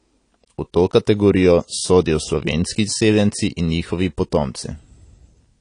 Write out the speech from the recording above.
V to kategorijo sodijo slovenski izseljenci in njihovi potomci.